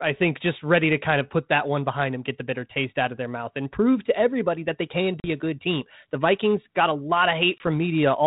I think just ready to kind of put that one behind them, get the bitter taste out of their mouth, and prove to everybody that they can be a good team. The Vikings got a lot of hate from media